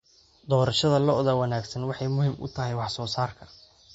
Doorashada lo'da wanaagsan waxay muhiim u tahay wax soo saarka.